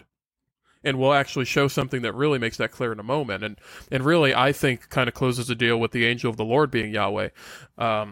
And we'll actually show something that really makes that clear in a moment. And and really, I think kind of closes the deal with the angel of the Lord being Yahweh. Um,